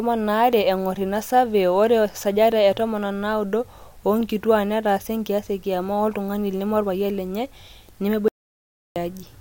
tomon aare eng'or ina survey ore 19% oonkituaak neetaasa enkias ekiama woltung'ani lemorpayian lenye nemeboitare tiaji